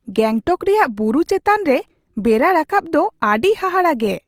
ᱜᱮᱝᱴᱚᱠ ᱨᱮᱭᱟᱜ ᱵᱩᱨᱩ ᱪᱮᱛᱟᱱ ᱨᱮ ᱵᱮᱲᱟ ᱨᱟᱠᱟᱵ ᱫᱚ ᱟᱹᱰᱤ ᱦᱟᱦᱟᱲᱟᱜᱼᱜᱮ ᱾